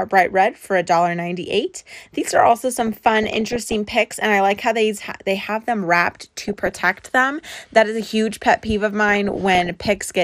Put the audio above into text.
bright red for $1.98. These are also some fun, interesting picks, and I like how these they have them wrapped to protect them. That is a huge pet peeve of mine when picks get